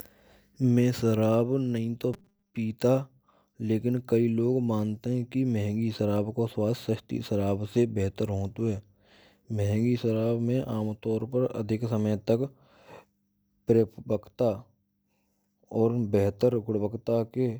Mai sharab nahin to pita. Lekin kai log mantai hain ki mahangee sharab ko svaad sasti sharab te behatar hoto hay. Mahange sharab mein aamataur par adhik samay takta parikakvta behatar gunavatta ke